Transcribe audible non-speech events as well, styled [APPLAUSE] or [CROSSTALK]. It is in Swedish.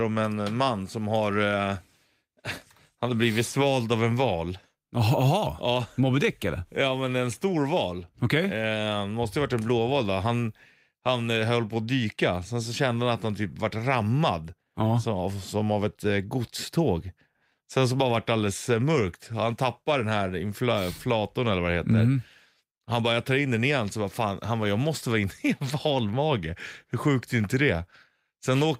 om en man som har, eh, [LAUGHS] han har blivit svald av en val. Jaha, Ja. Moby Dick eller? Ja men en stor val. Okej. Eh, måste ju ha varit en blåval då. Han, han eh, höll på att dyka, sen så kände han att han typ vart rammad. Ja. Som av, som av ett eh, godståg. Sen så bara vart det alldeles eh, mörkt. Han tappar den här inflatorn eller vad det heter. Mm. Han bara, jag tar in den igen. Så bara, fan. Han bara, jag måste vara inne i en [LAUGHS] valmage. Hur sjukt är inte det? Sen